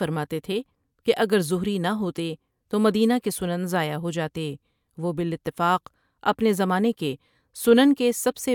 فرماتے تھے کہ اگر زہری نہ ہوتے تو مدینہ کے سنن ضائع ہوجاتے وہ بالاتفاق اپنے زمانہ کے سنن کے سب سے